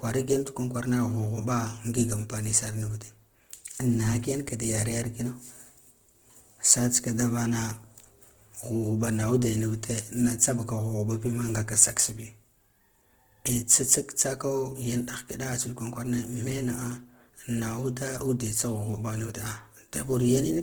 kwara kigan kwaran kwarane ghuɓghuɓa ngig umfani sar nuvkd an nagha kiganka da yareyar kino sa tska davana ghuɓghɓa na shude vude na tsa baka ghuɓghuba bi ngak a suksbi tsatsig tsako yan ɗahke ɗaha tsud kwaran kwarane meno am naghuba ude tsa ghuɓghuɓo ah daba war yenin